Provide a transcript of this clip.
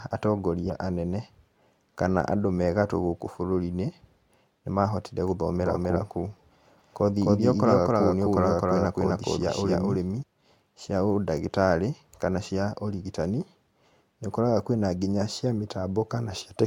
atongoria anene kana andũ me gatũ gũkũ bũrũri-inĩ, nĩ mahotire gũthomera kũu. Kothi irĩa ũkoraga kũu nĩ ũkoraga kwĩna kothi cia ũrĩmi, cia ũndagĩtarĩ kana cia ũrigitani, nĩ ũkoraga kwĩna nginya cia mĩtambo kana cia